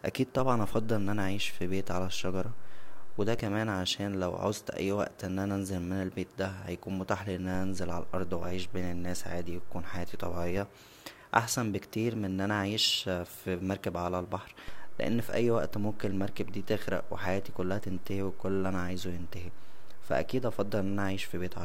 اكيد طبعا هفضل ان انا اعيش فى بيت على شجره و دا كمان عشان لو عوزت اى وقت ان انا انزل من البيت دا هيكون متاح ليا ان انا انزل على الارض و اعيش بين الناس عادى و تكون حياتى طبيعيه احسن بكتير من ان انا اعيش فى مركب عالبحر لان ف اى وقت ممكن المركب دى تغرق و حياتى كلها تنتهى وكل اللى انا عاوزه ينتهى فا اكيد افضل ان انا اعيش فبيت